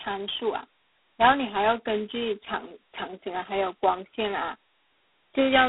参数啊，然后你还要根据场场景啊，还有光线啊，就要